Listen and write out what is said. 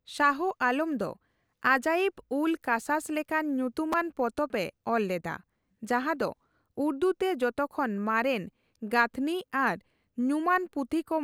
ᱥᱟᱦᱚ ᱟᱞᱚᱢ ᱫᱚ ᱟᱡᱟᱭᱤᱵᱼᱩᱞᱼᱠᱟᱥᱟᱥ ᱞᱮᱠᱟᱱ ᱧᱩᱛᱩᱢᱟᱱ ᱯᱚᱛᱚᱵ ᱮ ᱚᱞᱞᱮᱫᱟ ᱡᱟᱦᱟᱸ ᱫᱚ ᱩᱨᱫᱩ ᱛᱮ ᱡᱚᱛᱚ ᱠᱷᱚᱱ ᱢᱟᱨᱮᱱ ᱜᱟᱹᱛᱷᱱᱤ ᱟᱨ ᱧᱩᱢᱟᱱ ᱯᱩᱛᱷᱤ ᱠᱚ